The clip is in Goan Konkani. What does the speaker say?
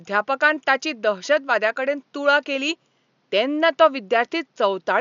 प्राध्यापकान ताची दहशतवाद्याकडेन तुळा केली तेन्ना तो विद्यार्थी चवताळिल्लो